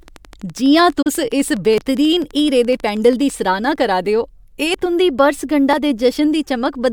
जि'यां तुस इस बेह्तरीन हीरे दे पैंडल दी सराह्ना करा दे ओ, एह् तुं'दी बरसगंढा दे जशन दी चमक